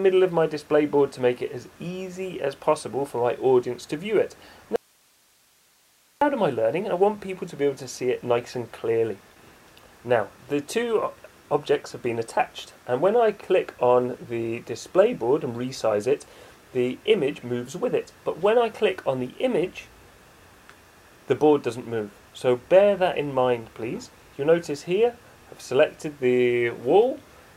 middle of my display board to make it as easy as possible for my audience to view it. And proud of my learning and I want people to be able to see it nice and clearly. Now, the two objects have been attached and when I click on the display board and resize it, the image moves with it. But when I click on the image, the board doesn't move. So bear that in mind, please. You'll notice here I've selected the wall